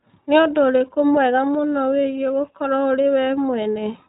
Nĩ ũndũ ũrĩkũ mwega mũno wĩgiĩ gũkorũo ũrĩ we mwene